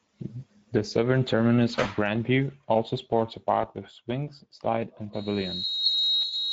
The southern terminus of Grandview also sports a park with swings, slide, and pavilion.